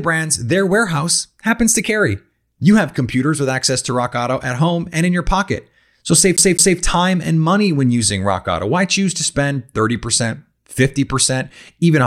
brands their warehouse happens to carry? You have computers with access to Rock Auto at home and in your pocket. So save time and money when using Rock Auto. Why choose to spend 30% 50%, even